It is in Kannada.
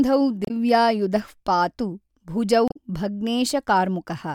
ದಿವ್ಯಾಯುಧಃ ಪಾತು ಭುಜೌ ಭಗ್ನೇಶಕಾರ್ಮುಕಃ।